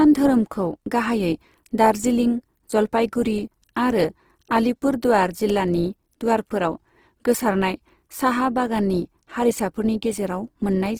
धोरोमखौ गाहायै दार्जिलिं, जलपाईगुड़ी आरो आलीपुरद्वार जिल्लानि दुआरफोराव गोसारनाय चाहा बागाननि हारिसाफोरनि गेजेराव मोन्नाय